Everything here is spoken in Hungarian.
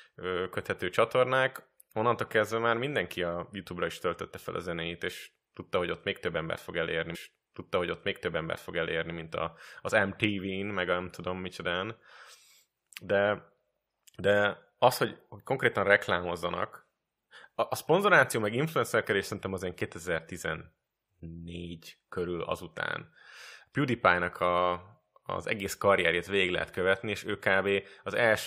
köthető csatornák, onnantól kezdve már mindenki a YouTube-ra is töltötte fel a zenéit, és tudta, hogy ott még több ember fog elérni, mint a, az MTV-n, meg a nem tudom micsodán. De, de az, hogy, hogy konkrétan reklámozzanak, a, a szponzoráció meg influencerkerés szerintem az én 2014 körül azután. PewDiePie-nak a az egész karrierjét végig lehet követni, és ő kb. az első